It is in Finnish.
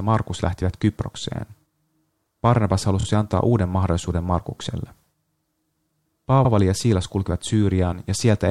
Markus lähtivät Kyprokseen. Barnabas halusi antaa uuden mahdollisuuden Markukselle. Paavali ja Siilas kulkivat Syyriaan ja sieltä